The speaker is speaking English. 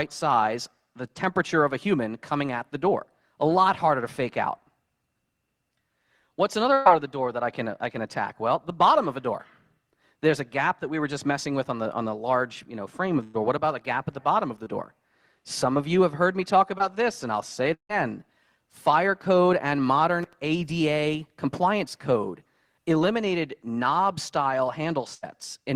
right size, the temperature of a human coming at the door. A lot harder to fake out. What's another part of the door that I can, I can attack? Well, the bottom of a door. There's a gap that we were just messing with on the, on the large you know, frame of the door. What about a gap at the bottom of the door? Some of you have heard me talk about this, and I'll say it again. Fire code and modern ADA compliance code eliminated knob-style handle sets in